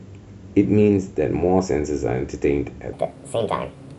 it means that more senses are entertained at the same time